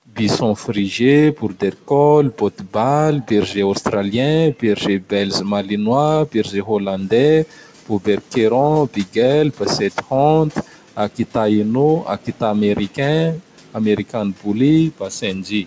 Bisson frizé, bourder colle, hotBall, berger australien, berger bèlge mallinois, berger hollandais, bouberkeron, bigel, possedhont, akita hinô, akita américain, american bully, lasenjy.